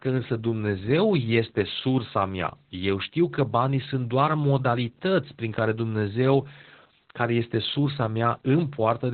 însă Dumnezeu este sursa mea, eu știu că banii sunt doar modalități prin care Dumnezeu, care este sursa mea, îmi poartă